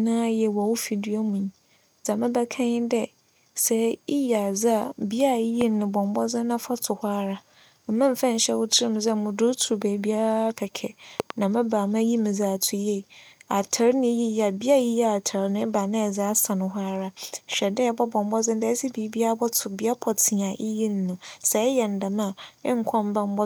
nyinara yie wͻ wo fidua mu no, dza mebɛka nye dɛ, sɛ iyi adze a, bea iyii no, bͻ mbͻdzen fa to hͻ ara. Mma mmfa nnhyɛ wo tsir mu dɛ medze roto beebiara kɛkɛ na mebaa, mebeyi dze ato yie. Atar na iyii a, bea iyii atar no eba a, nna edze asan hͻ ara. Hwɛ dɛ ebͻbͻ mbͻdzen dɛ edze biribiara bͻto bea pͻtsee a iyii no. Sɛ eyɛ no dɛm a, mmba mmbͻto